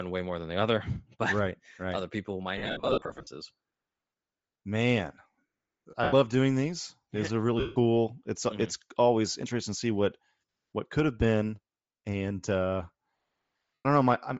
way more than the other, but right, right. other people might have other preferences. Man, I love doing these. These are really cool. It's uh, mm-hmm. it's always interesting to see what what could have been and uh, don't know. My I'm,